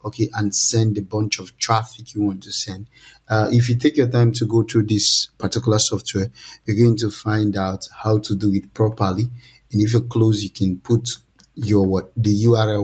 okay and send the bunch of traffic you want to send uh, if you take your time to go through this particular software you're going to find out how to do it properly and if you close you can put your what the url